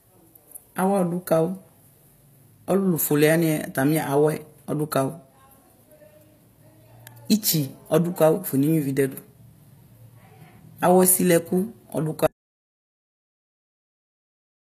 Awʋ ɔlʋ kawʋ ɔlʋlʋ fʋele wani atami awɛ ɔdʋkawʋ itsi ɔdʋ kawʋ wʋafɔnenyo ivi dɛdʋ awɛ sili ɛkʋ ɔdu kawʋ